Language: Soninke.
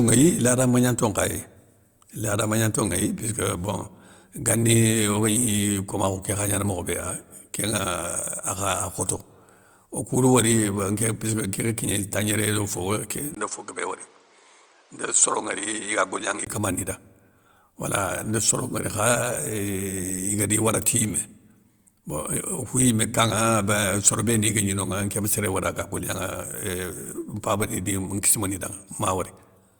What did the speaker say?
ŋéy lada magnanto nkha yéy, lada magnanto nŋéy, puisskeu bon gani ogagni komakhou kékha gnana mokhobé kénŋa akha kho to, okou de wori bé nké puisskeu nké ga kigné tangnéré ro wo kén nda fo guébé wori, nde soro nŋwori iga golignanŋi i kama ni da, wala nde soro nŋwori kha éuuhh igadi wara ti yimé, bo okou yimé kan nŋa béinn soro béni guégni nonŋa nké ma séré wori aga golignanŋa éuuh mpabani dinkissima ni danŋa, ma wori.